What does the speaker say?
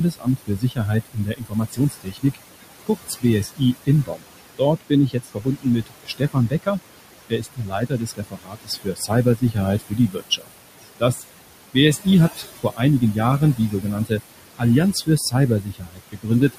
Bundesamt für Sicherheit in der Informationstechnik, kurz BSI in Bonn. Dort bin ich jetzt verbunden mit Stefan Becker. Er ist Leiter des Referates für Cybersicherheit für die Wirtschaft. Das BSI hat vor einigen Jahren die sogenannte Allianz für Cybersicherheit gegründet.